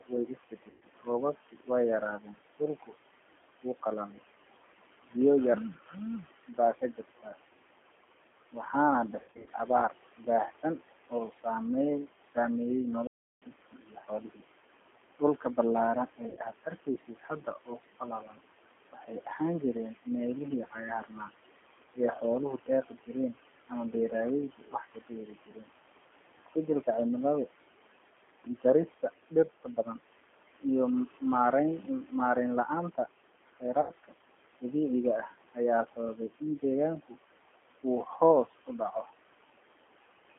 way isbedeshay. Roobabkii waa yaraadeen, dhulkii wuu qalalay, biyo yari baa ka jirta, waxaana dhashay abaar baahsan oo saameyay noloshii dadkii iyo xoolihii. Dhulka balaaran ee aad arkaysid hadda oo qalalan, waxay ahaan jireen meelihii cagaarnaa ee xooluhu daaqi jireen ama beeraleydu wax ka beeri jireen. Isbedelka cimilada, jarista dhirta badan, iyo maarayn la’aanta kheyraadka dabiiciga ah ayaa sababay in deegaanka uu hoos u dhaco.